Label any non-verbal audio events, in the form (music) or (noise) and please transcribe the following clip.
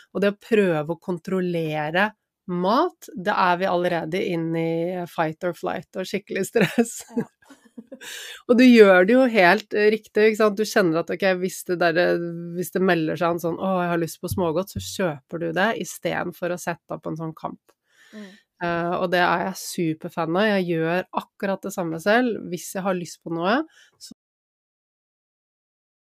Og det å prøve å kontrollere mat, det er vi allerede inne i fight or flight og skikkelig stress. Ja. (laughs) og du gjør det jo helt riktig, ikke sant. Du kjenner at ok, hvis det, der, hvis det melder seg en sånn å, jeg har lyst på smågodt, så kjøper du det istedenfor å sette opp en sånn kamp. Mm. Eh, og det er jeg superfan av. Jeg gjør akkurat det samme selv. Hvis jeg har lyst på noe, så